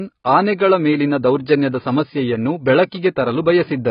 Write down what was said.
ಆನೆಗಳ ಮೇಲಿನ ದೌರ್ಜನ್ಯದ ಸಮಸ್ಯೆಯನ್ನು ಬೆಳಕಿಗೆ ತರಲು ಬಯಸಿದ್ದರು.